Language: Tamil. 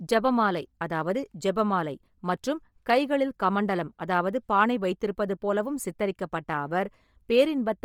ஜபமாலை அதாவது ஜெபமாலை மற்றும் கைகளில் கமண்டலம் அதாவது பானை வைத்திருப்பது போலவும் சித்தரிக்கப்பட்ட அவர், பேரின்பத்தையும்